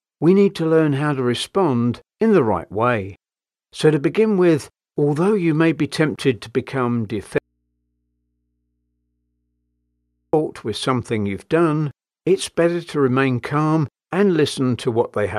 we need to learn how to respond in the right way. So, to begin with, although you may be tempted to become defensive fault with something you've done, it's better to remain calm and listen to what they